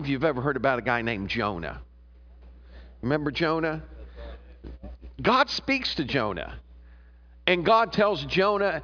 of you have ever heard about a guy named Jonah? Remember Jonah? God speaks to Jonah, and God tells Jonah,